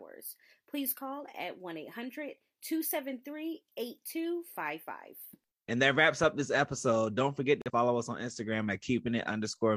hours. Please call at 1 800 273 8255. And that wraps up this episode. Don't forget to follow us on Instagram at keeping it underscore